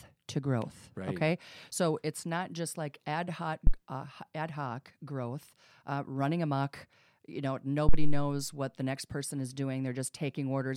to growth. Right. Okay, so it's not just like ad hoc, uh, ad hoc growth, uh, running amok you know nobody knows what the next person is doing they're just taking orders